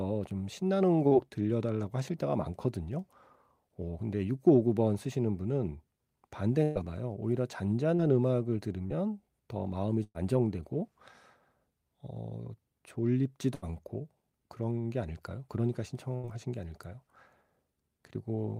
좀 신나는 곡 들려달라고 하실 때가 많거든요. 오, 어, 근데 6959번 쓰시는 분은 반대인가 봐요. 오히려 잔잔한 음악을 들으면 더 마음이 좀 안정되고 어, 졸립지도 않고 그런 게 아닐까요? 그러니까 신청하신 게 아닐까요? 그리고